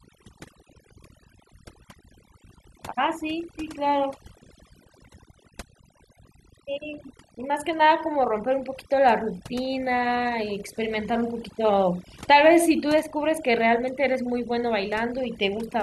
Ah, sí, sí, claro. Sí, Y más que nada como romper un poquito la rutina, experimentar un poquito. Tal vez si tú descubres que realmente eres muy bueno bailando y te gusta